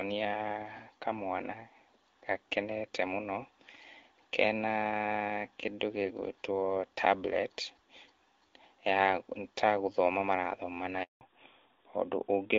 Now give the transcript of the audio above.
kamwana gakenete mũno kena kĩndũ gĩgwĩtwo tablet ya nĩ ta gũthoma marathoma nayo, tondũ